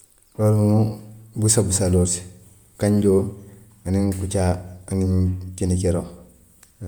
Wo lemu busabusaloo ti, kanjoo aniŋ kuccaa aniŋ kini keroo